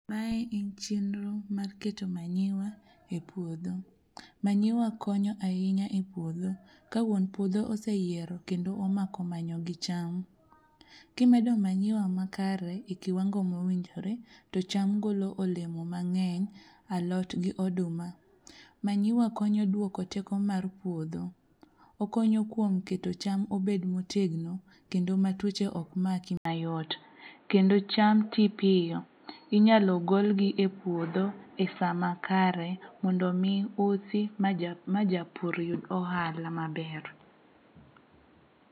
Mae en chenro mar keto manyiwa e puodho. Manyiwa konyo ahinya e puodho ka wuon puodho oseyiero kendo omako manyo gi cham. Kimedo manyiwa makare e kiwango mowinjore to cham golo olemo mang'eny alot gi oduma. Manyiwa konyo duoko teko mar puodho, okonyo kuom keto cham obed motegno kendo matuoche ok maki mayot. Kendo cham ti piyo, inyalo golgi e puodho e sa makare mondo omi usi ma japur yud ohala maber.